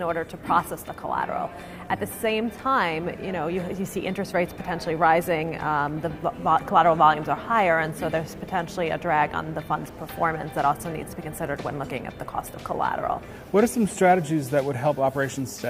order to process the collateral. At the same time, you know you, you see interest rates potentially rising, um, the vo collateral volumes are higher, and so there's potentially a drag on the fund's performance that also needs to be considered when looking at the cost of collateral. What are some strategies that would help operations